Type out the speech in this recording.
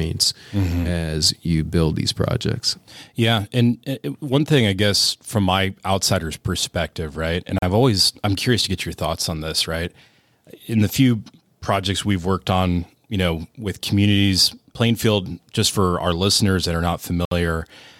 mm-hmm. as you build these projects. Yeah. And uh, uh, one thing, I guess, from my outsider's perspective, right? And I've always, I'm curious to get your thoughts on this, right? In the few projects we've worked on, you know, with communities Plainfield, just for our listeners that are not familiar,